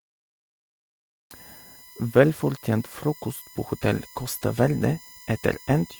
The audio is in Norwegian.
Velfortjent frokost på hotell Costa Verde etter endt